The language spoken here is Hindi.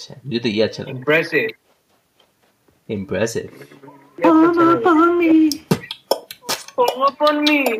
अच्छा मुझे तो ये अच्छा लगा Impressive. Impressive. Form up on me. Form up on me.